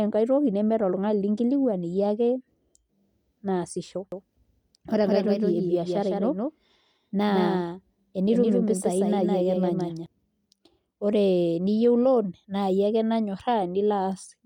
enkae toki naa iyie ake nasisho ore enkae toki ebiashara ino naa enitum mpisaai naa iyie ake nanya, ore eniyieu loan naa iyie ake nanyorraa